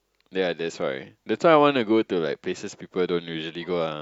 yea that's right that's why I want to go to like places people don't usually go ah